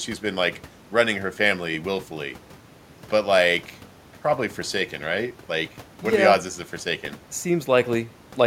she's been like running her family willfully," but like probably Forsaken, right? Like, what yeah. are the odds this is Forsaken? Seems likely,